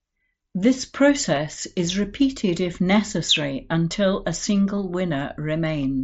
This process is repeated if necessary until a single winner remains.